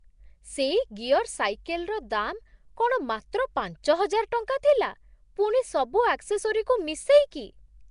ସେଇ ଗିୟର୍ ସାଇକେଲ୍‌ର ଦାମ୍ କ'ଣ ମାତ୍ର ପାଞ୍ଚହଜାର ଟଙ୍କା ଥିଲା, ପୁଣି ସବୁ ଆକ୍ସେସୋରିକୁ ମିଶେଇକି!